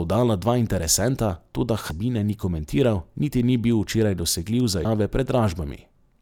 oddala dva interesenta, toda vsebine ni komentiral, niti ni bil včeraj dosegljiv za izjave pred dražbami.